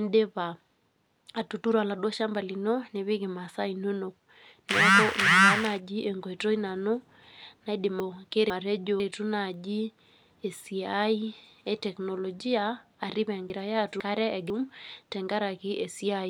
indipa atuturo oladuo shampa lino nipik inasaa inonok. Neeku ina enkoitoi naaji nanu naidim atejo keretu naaji esiai eteknolojia arip enkare Egirae atum tenkaraki esiai